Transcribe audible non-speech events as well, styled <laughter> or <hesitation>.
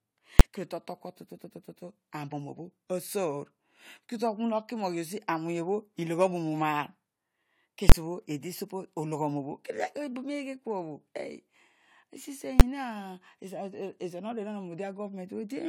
kedio totokua tutu <unintelligible> arouun obha azoor kedio to aki ro ona osi awony obho iloghonomu raar kezobho eedi ighion ologha obho kebuneghe kuabho isiseini <hesitation> eedi eeiwi